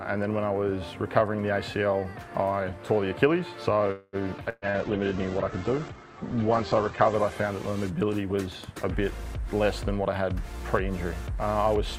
And then when I was recovering the ACL, I tore the Achilles. So again, it limited me what I could do. Once I recovered, I found that my mobility was a bit less than what I had pre-injury. Uh, I was